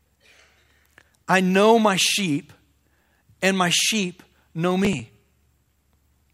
I know my sheep, and my sheep know me.